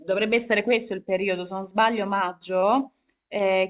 dovrebbe essere questo il periodo, se non sbaglio, maggio, eh,